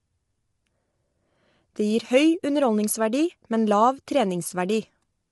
Det gir høy underholdningsverdi, men lav treningsverdi.